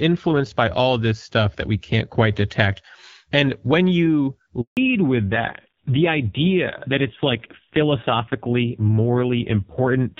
influenced by all this stuff that we can't quite detect. And when you lead with that, the idea that it's like philosophically, morally important